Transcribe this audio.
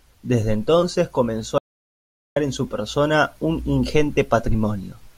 Desde entonces comenzó en su persona un ingente patrimonio.